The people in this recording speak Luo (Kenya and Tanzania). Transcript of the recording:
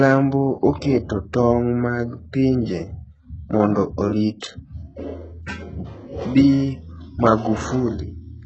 milambo oketo tong' mag pinje mondo orit Bi Magufuli.